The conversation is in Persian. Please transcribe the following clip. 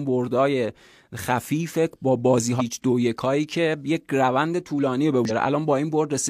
بردای خفیف با بازی یکیچ دو یک که یک روند طولانی به بیاره الان با این برد